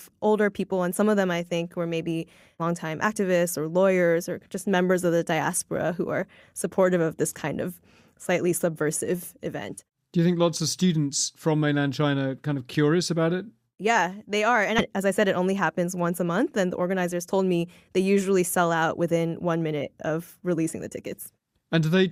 older people. And some of them, I think, were maybe longtime activists or lawyers or just members of the diaspora who are supportive of this kind of slightly subversive event. Do you think lots of students from mainland China are kind of curious about it? Yeah, they are. And As I said, it only happens once a month, and the organizers told me they usually sell out within one minute of releasing the tickets. And do they